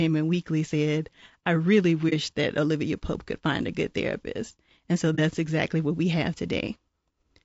Weekly, said, I really wish that Olivia Pope could find a good therapist. And so that's exactly what we have today.